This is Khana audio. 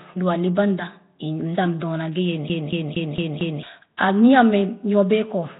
lua le ba mda mda dorna ghɛ yw ne a nii mɛ myo bee kor